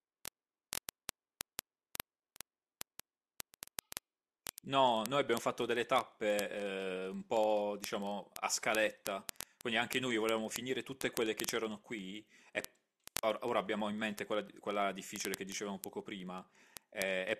No, noi abbiamo fatto delle tappe eh, un po', diciamo, a scaletta, quindi anche noi volevamo finire tutte quelle che c'erano qui e or- ora abbiamo in mente quella, quella difficile che dicevamo poco prima eh, e